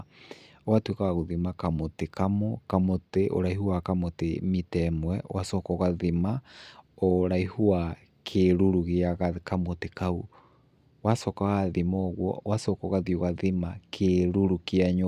ũgatuĩka wa gũthima kamũtĩ kamũtĩ ũraihu wa kamũtĩ mita ĩmwe, ũgacoka ũgathima ũraihu wa kĩruru gĩa kamũtĩ kau. Wacoka wathima ũguo ũgacoka ũgathiĩ ũgathima kĩruru kĩa